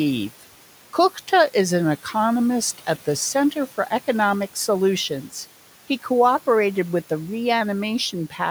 Kiev. Kukhta is an economist at the Center for Economic Solutions. He cooperated with the reanimation